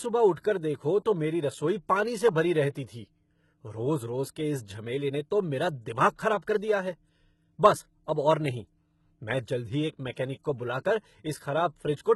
सुबह उठकर देखो तो मेरी रसोई पानी से भरी रहती थी। रोज़ रोज़ के इस झमेले ने तो मेरा दिमाग ख़राब कर दिया है। बस अब और नहीं! मैं जल्द ही एक मेकैनिक को बुलाकर इस ख़राब फ़्रिज को